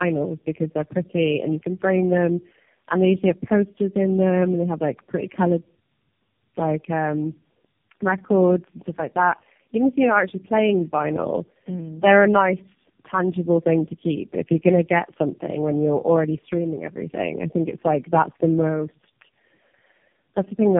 vinyls because they're pretty and you can frame them and they usually have posters in them and they have like pretty colored like um, records and stuff like that even if you're not actually playing the vinyl mm. they're a nice tangible thing to keep if you're going to get something when you're already streaming everything i think it's like that's the most that's the thing that